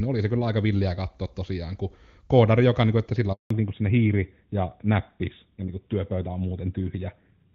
niin oli se kyllä aika villiä katsoa tosiaan, kun koodari, joka, niin kuin, että sillä vain niin kuin, sinne hiiri ja näppis, ja niin kuin, työpöytä on muuten tyhjä,